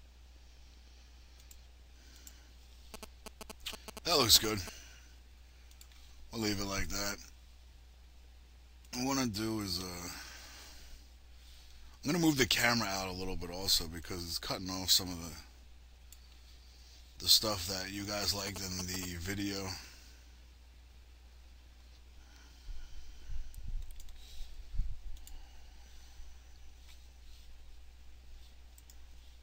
That looks good. i will leave it like that. What I do is, uh, I'm gonna move the camera out a little bit also because it's cutting off some of the the stuff that you guys liked in the video.